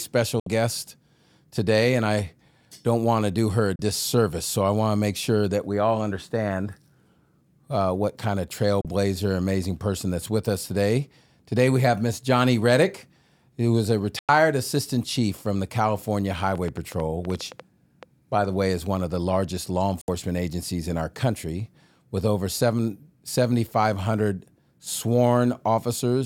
special guest today, and I don't want to do her a disservice. So I want to make sure that we all understand uh, what kind of trailblazer, amazing person that's with us today. Today we have Miss Jonni Redick, who is was a retired assistant chief from the California Highway Patrol, which, by the way, is one of the largest law enforcement agencies in our country, with over 7,500 7, sworn officers